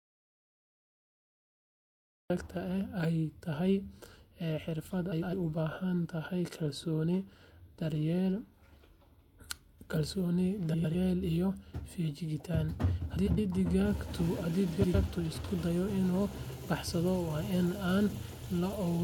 digaagga ay tahay xirfad ay u baahan tahay kalsooni, daryeel iyo feejignaan. Haddii digaagu isku dayo inuu baxsado, waa in aan la oran.